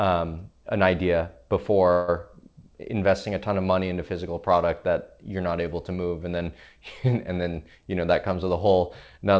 um, an idea before investing a ton of money into physical product that you're not able to move and then and then you know that comes with a whole